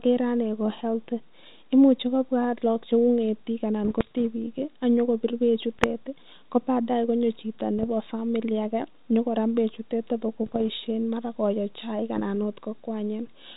ane ko health. Imuchu agot kopwa lagok, ng'etik anan ko tipik i, ak nyukopir pechutet ko padae konyo chito nepo family age nyu koram pechutet apakopoishen mara koyoe chaik anan kokwanye.